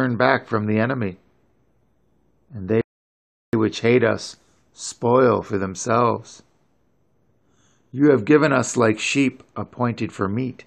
back from the enemy, and they which hate us spoil for themselves. You have given us like sheep appointed for meat,